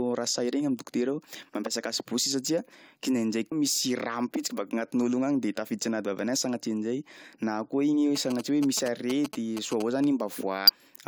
rasay reny am'dokotera ao mampiasa cache bouche izy satsia kindraindraiky koa misy raha mipitsiky baka agnatin'olo io agny de tafiditsy anaty vavany agny sanatria an'zay na koa igny hoe sagnatria hoe misy arety, soa avao zany igny mba voaharo